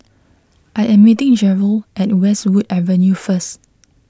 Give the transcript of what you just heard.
I am meeting Jerold at Westwood Avenue first